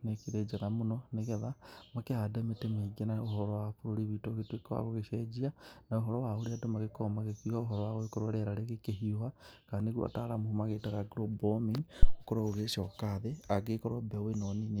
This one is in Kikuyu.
nĩ ĩkĩrĩ njega mũno nĩ getha, makĩhande mĩtĩ mĩingĩ mũno na ũhoro wa bũrũri witũ ũgĩtuĩke wa gũgĩcenjia, na ũhoro wa ũrĩa andũ magĩkoragwo magĩkiuga ũhoro wa gũgĩkorwo rĩera rĩgĩkĩhiũha kana nĩguo ataramu magĩtaga global warming ũkorwo ũgĩcoka thĩ angĩgĩkorwo mbeũ ĩno nini